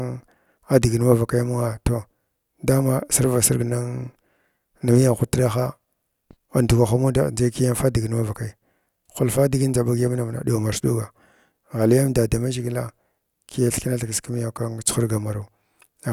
an adigin man vakaya amunga toh dama sirva sirga nung na ya ghutaɗakhs band kwaha muda ndʒa kiyam fa digin manvakai shufa diʒnna ndʒa kiyam ɓag nimayam na ɗuwavarsa ɗunga ghalyam dada haʒhgila kiya thikna thing kskimayi kchuhurga maraw